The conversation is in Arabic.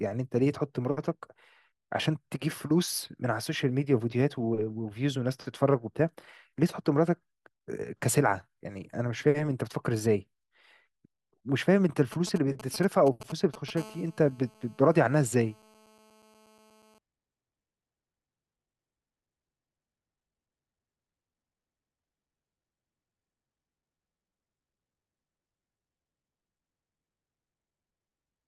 يعني انت ليه تحط مراتك عشان تجيب فلوس من على السوشيال ميديا وفيديوهات و- وفيوز وناس تتفرج وبتاع ليه تحط مراتك آه، كسلعة يعني انا مش فاهم انت بتفكر ازاي مش فاهم انت الفلوس اللي بتصرفها او الفلوس اللي بتخش لك دي انت بت- بت- راضي عنها ازاي